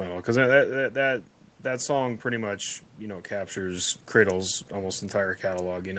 metal, because that, that that that song pretty much you know captures Cradle's almost entire catalog. You